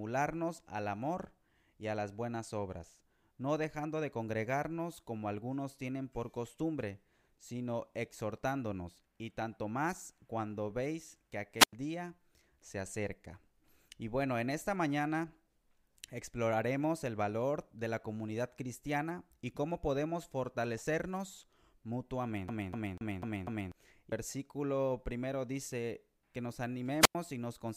estimularnos al amor y a las buenas obras, no dejando de congregarnos como algunos tienen por costumbre, sino exhortándonos, y tanto más cuando veis que aquel día se acerca. Y bueno, en esta mañana exploraremos el valor de la comunidad cristiana y cómo podemos fortalecernos mutuamente. El versículo primero dice, que nos animemos y nos